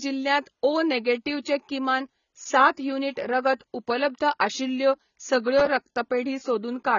जिल्ल्यांत O negative चे किमान सात युनिट रगत उपलब्ध आशिल्ल्यो सगळ्यो रक्तपेढी सोदून काड.